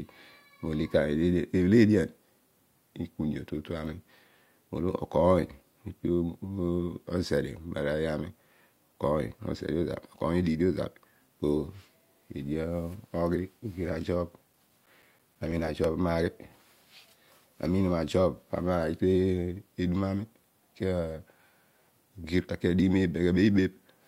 uteiy odighi to tu ami lo okoiy okighio zami oghi ogir ajob pami naghi. Ami umiimo majob pami naaghi tedum ami aki abebh